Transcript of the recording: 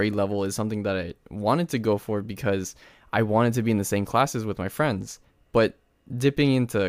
grade level is something that I wanted to go for because I wanted to be in the same classes with my friends. But dipping into